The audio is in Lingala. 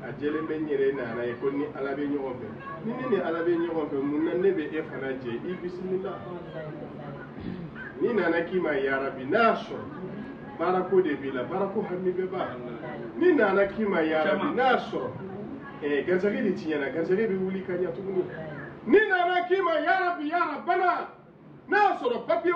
a jɛlen bɛ n yɛrɛ nana ye ko ni ala bɛ ɲɔgɔn fɛ ni ne ni ala bɛ ɲɔgɔn fɛ mun na ne bɛ e fana jɛ i bisimila ni nana k'i ma yarabi n'a sɔrɔ baarako de b'i la baarako hami bɛɛ b'a ni nana k'i ma yarabi n'a sɔrɔ garijɛgɛ de tiɲɛna garijɛgɛ bɛ wuli ka ɲɛ tuguni ni nana k'i ma yarabi yarabana n'a sono papiye